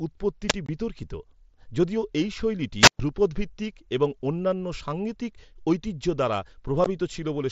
উৎপত্তিটি বিতর্কিত, যদিও এই শৈলীটি ধ্রুপদ ভিত্তিক এবং অন্যান্য সাঙ্গীতিক ঐতিহ্য দ্বারা প্রভাবিত ছিল বলে